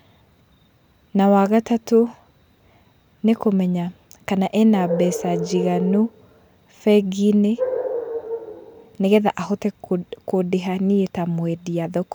Na wagatatũ, nĩ kũmenya kana ena mbeca njiganu, bengi-inĩ, nĩgetha ahote kũndĩha niĩ ta mwendia